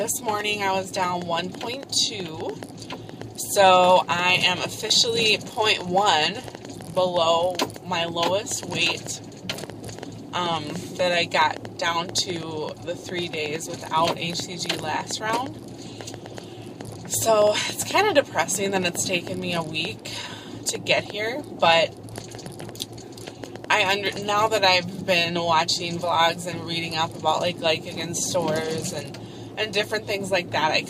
this morning I was down 1.2. So I am officially 0.1 below my lowest weight um, that I got down to the three days without HCG last round. So it's kind of depressing that it's taken me a week to get here, but I under now that I've been watching vlogs and reading up about like like in stores and and different things like that, I